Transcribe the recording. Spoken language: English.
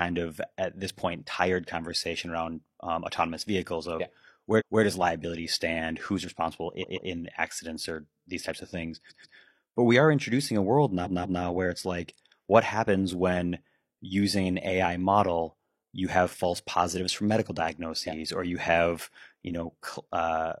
kind of at this point tired conversation around um, autonomous vehicles of yeah. where does liability stand, who's responsible in accidents or these types of things. But we are introducing a world now where it's like, what happens when using an AI model? you have false positives for medical diagnoses yeah. or you have you know uh,